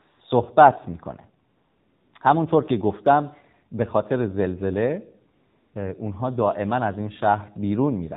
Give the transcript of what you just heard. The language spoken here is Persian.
صحبت میکنه همونطور که گفتم به خاطر زلزله اونها دائما از این شهر بیرون میرفتن